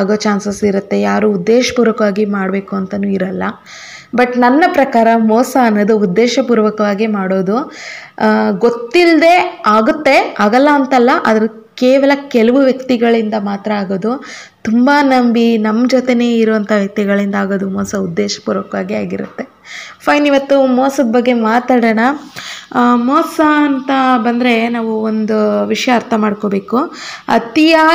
ಆಗೋ ಚಾನ್ಸಸ್ ಇರುತ್ತೆ ಯಾರು ಉದ್ದೇಶಪೂರ್ವಕವಾಗಿ ಮಾಡಬೇಕು ಅಂತಲೂ ಇರಲ್ಲ ಬಟ್ ನನ್ನ ಪ್ರಕಾರ ಮೋಸ ಅನ್ನೋದು ಉದ್ದೇಶಪೂರ್ವಕವಾಗಿ ಮಾಡೋದು ಗೊತ್ತಿಲ್ಲದೆ ಆಗುತ್ತೆ ಆಗಲ್ಲ ಅಂತಲ್ಲ ಆದರೆ ಕೇವಲ ಕೆಲವು ವ್ಯಕ್ತಿಗಳಿಂದ ಮಾತ್ರ ಆಗೋದು ತುಂಬ ನಂಬಿ ನಮ್ಮ ಜೊತೆನೇ ಇರುವಂಥ ವ್ಯಕ್ತಿಗಳಿಂದ ಆಗೋದು ಮೋಸ ಉದ್ದೇಶಪೂರ್ವಕವಾಗಿ ಆಗಿರುತ್ತೆ ಫೈನ್ ಇವತ್ತು ಮೋಸದ ಬಗ್ಗೆ ಮಾತಾಡೋಣ ಮೋಸ ಅಂತ ಬಂದರೆ ನಾವು ಒಂದು ವಿಷಯ ಅರ್ಥ ಮಾಡ್ಕೋಬೇಕು ಅತಿಯಾಗಿ